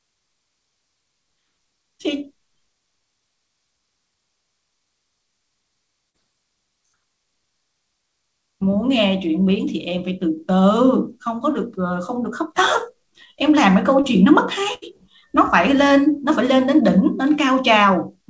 thì muốn nghe chuyển biến thì em phải từ từ, không có được ờ, không được hấp tấp. Em làm cái câu chuyện nó mất hấp, nó phải lên, nó phải lên đến đỉnh, đến cao trào